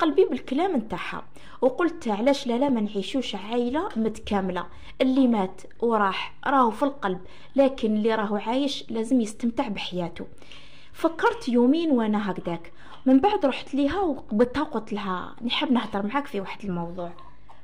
قلبي بالكلام نتاعها وقلت علاش لا لا ما نعيشوش عائله متكامله اللي مات وراح راهو في القلب لكن اللي راهو عايش لازم يستمتع بحياته فكرت يومين وانا هكذاك من بعد رحت ليها وقبضتها وقلت لها نحب نهضر معاك في واحد الموضوع